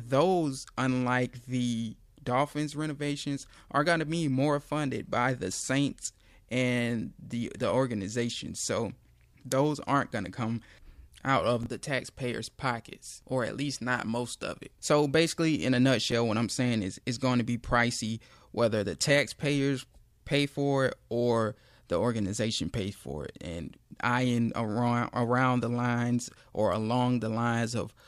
those, unlike the Dolphins renovations, are going to be more funded by the Saints and the the organization. So those aren't going to come out of the taxpayers' pockets, or at least not most of it. So basically, in a nutshell, what I'm saying is it's going to be pricey whether the taxpayers pay for it or the organization pays for it. And eyeing around around the lines or along the lines of